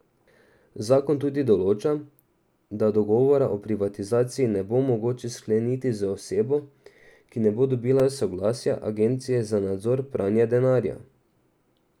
Zakon tudi določa, da dogovora o privatizaciji ne bo mogoče skleniti z osebo, ki ne bo dobila soglasja Agencije za nadzor pranja denarja.